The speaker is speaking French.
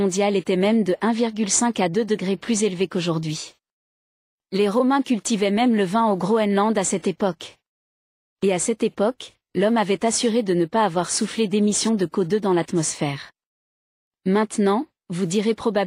mondiale était même de 1,5 à 2 degrés plus élevée qu'aujourd'hui. Les Romains cultivaient même le vin au Groenland à cette époque. Et à cette époque, l'homme avait assuré de ne pas avoir soufflé d'émissions de CO2 dans l'atmosphère. Maintenant, vous direz